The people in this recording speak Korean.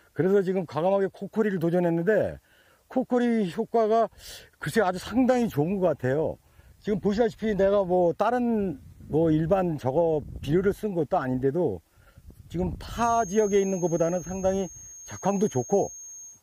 그래서 지금 과감하게 코코리를 도전했는데 코코리 효과가 글쎄 아주 상당히 좋은 것 같아요. 지금 보시다시피 내가 뭐 다른 뭐 일반 저거 비료를 쓴 것도 아닌데도 지금 타 지역에 있는 것보다는 상당히 작황도 좋고